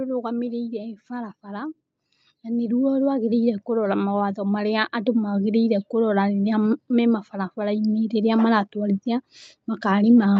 rũrũgamĩrĩire barabara na nĩruo rwagĩrĩire kũrora mawatho marĩa andũ magĩrĩire kũrora rĩrĩa me mabarabara-inĩ rĩrĩa maratwarithia makari mao